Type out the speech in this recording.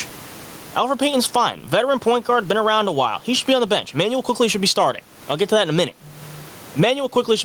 Elfrid Payton's fine. Veteran point guard, been around a while. He should be on the bench. Immanuel Quickley should be starting. I'll get to that in a minute. Immanuel Quickley should